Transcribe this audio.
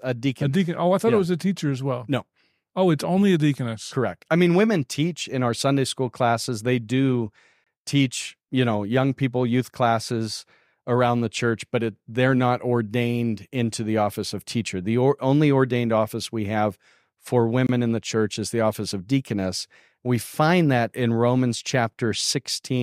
a deacon. A deacon. Oh, I thought yeah. it was a teacher as well. No. Oh, it's only a deaconess. Correct. I mean, women teach in our Sunday school classes. They do teach, you know, young people, youth classes, around the church, but it, they're not ordained into the office of teacher. The or, only ordained office we have for women in the church is the office of deaconess. We find that in Romans chapter 16,